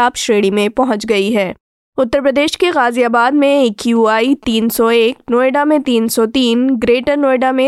श्रेणी में पहुंच गई है उत्तर प्रदेश के गाजियाबाद में एक यू आई तीन नोएडा में 303, ग्रेटर नोएडा में